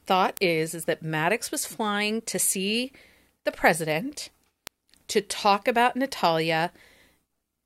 thought is is that Maddox was flying to see the president to talk about Natalia